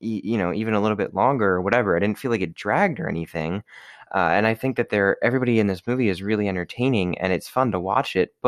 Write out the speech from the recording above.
you know even a little bit longer or whatever. I didn't feel like it dragged or anything. Uh, and I think that they're everybody in this movie is really entertaining and it's fun to watch it,